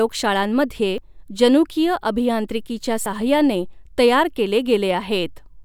प्रयोगशाळांमध्ये जनुकीय अभियांत्रिकीच्या साहाय्याने तयार केले गेले आहेत.